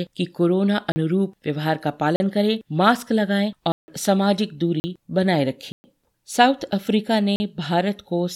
कि कोरोना अनुरूप व्यवहार का पालन करें मास्क लगाएं सामाजिक दूरी बनाए रखें साउथ अफ्रीका ने भारत को